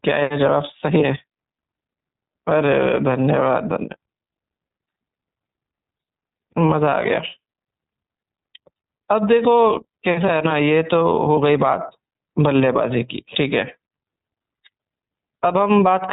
क्या ये जवाब सही है पर धन्यवाद धन्यवाद मजा आ गया अब देखो कैसा है ना ये तो हो गई बात बल्लेबाजी की ठीक है अब हम बात